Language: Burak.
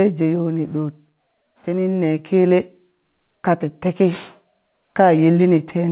sheje yo ni ɗot tinin ne kele kati tiki ka yillini